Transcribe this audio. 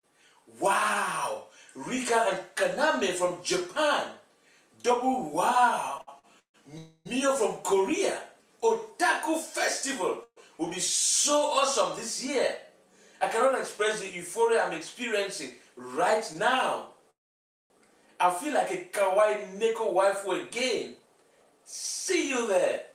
Wow! Rika and Kaname from Japan. Double wow! Mio from Korea. Otaku Festival will be so awesome this year. I cannot express the euphoria I'm experiencing right now. I feel like a kawaii neko waifu again. See you there.